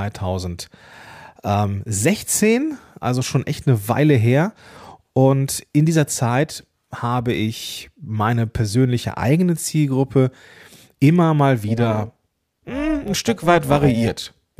2016, ähm, also schon echt eine Weile her. Und in dieser Zeit habe ich meine persönliche eigene Zielgruppe immer mal wieder ein Stück weit variiert.